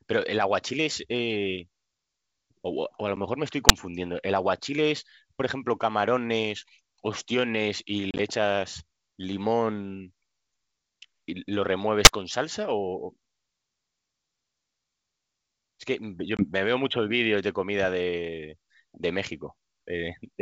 Pero el aguachile es... eh, o, o a lo mejor me estoy confundiendo. El aguachile es, por ejemplo, camarones, ostiones y le echas limón y lo remueves con salsa. O... Es que yo me veo muchos vídeos de comida de, de México, eh,